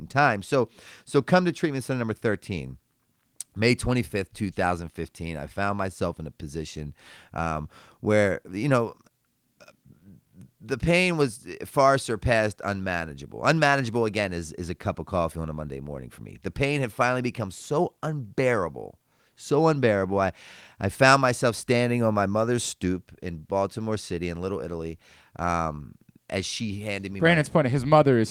in time. So, so come to treatment center number 13. May 25th, 2015, I found myself in a position um, where, you know, the pain was far surpassed unmanageable. Unmanageable, again, is, is a cup of coffee on a Monday morning for me. The pain had finally become so unbearable so unbearable. I, I found myself standing on my mother's stoop in Baltimore City in Little Italy, um, as she handed me Brandon's my, point his mother is